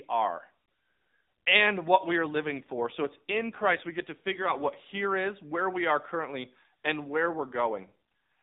are and what we are living for. So it's in Christ we get to figure out what here is, where we are currently, and where we're going.